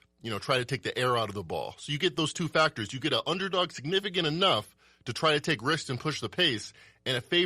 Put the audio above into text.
you know, try to take the air out of the ball. So you get those two factors. You get an underdog significant enough to try to take risks and push the pace, and a